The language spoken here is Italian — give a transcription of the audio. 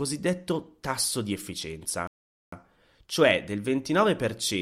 cosiddetto tasso di efficienza, cioè del 29%